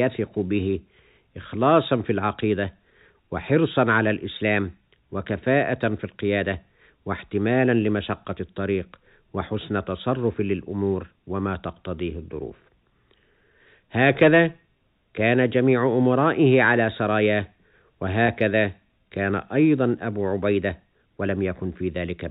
يثق به اخلاصا في العقيده وحرصا على الاسلام وكفاءه في القياده واحتمالا لمشقه الطريق وحسن تصرف للامور وما تقتضيه الظروف هكذا كان جميع امرائه على سراياه وهكذا كان ايضا ابو عبيده ولم يكن في ذلك